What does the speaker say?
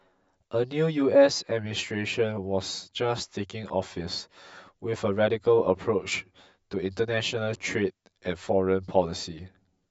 a new U S administration was just taking office with a radical approach to international trade and foreign policy